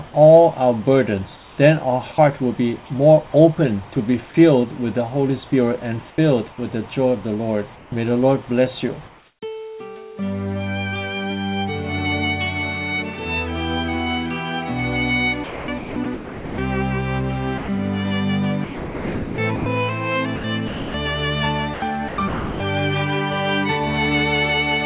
all our burdens. Then our heart will be more open to be filled with the Holy Spirit and filled with the joy of the Lord. May the Lord bless you.